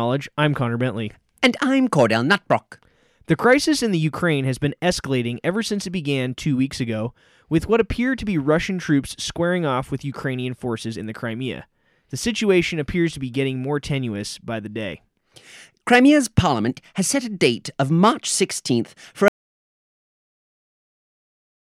Knowledge. I'm Connor Bentley. And I'm Cordell Nutbrock. The crisis in the Ukraine has been escalating ever since it began two weeks ago, with what appear to be Russian troops squaring off with Ukrainian forces in the Crimea. The situation appears to be getting more tenuous by the day. Crimea's parliament has set a date of March 16th for